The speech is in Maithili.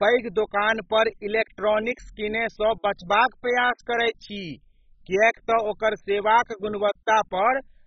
पैघ दोकान पर इलेक्ट्रानिक्स कीनय सँ बचबाक प्रयास करैत छी किएक तँ ओकर सेवा क गुणवत्ता पर